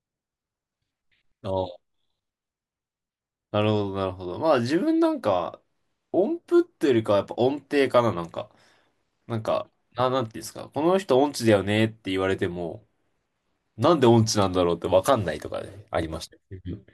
あ、なるほど、なるほど。まあ自分なんか、音符っていうよりかはやっぱ音程かな、なんか。なんか、な、なんていうんですか。この人音痴だよねって言われても、なんで音痴なんだろうってわかんないとかね、ありましたうん